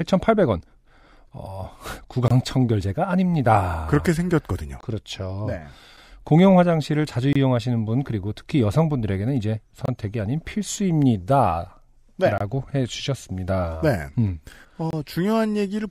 8,800원. 어, 구강 청결제가 아닙니다. 그렇게 생겼거든요. 그렇죠. 네. 공용 화장실을 자주 이용하시는 분 그리고 특히 여성분들에게는 이제 선택이 아닌 필수입니다. 네. 라고 해 주셨습니다. 네. 음. 어, 중요한 얘기를